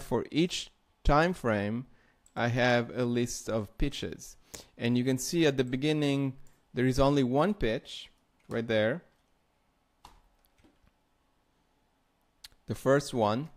for each time frame, I have a list of pitches. And you can see at the beginning, there is only one pitch right there. The first one